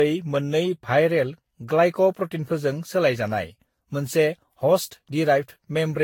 मोननै भाइरेल ग्लाइक'प्र'टीनफोरजों सोलायजानाय मोनसे ह'स्ट-दिराइभ्द मेमब्रैन